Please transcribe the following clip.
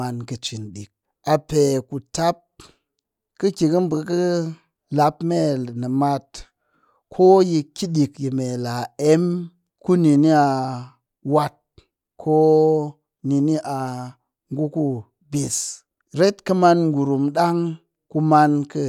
man kɨ cin ɗik. A pe ku tap kɨ ki ɓe kɨ lap me nimat ko yi ki ɗik yii la emm kuni ni a wat ko nini a ngu ku bis, ret kɨ man ngurum ɗang ku man kɨ